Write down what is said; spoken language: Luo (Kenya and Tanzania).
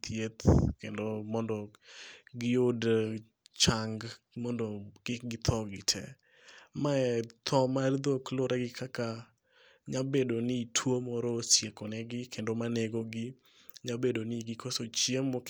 thieth kendo mondo giyud chang' mondo kik githo gite. Mae tho mar dhok luwore gi kaka nyabedo ni tuo moro osieko negi kendo manego gi. Nyabedo ni gikoso chiemo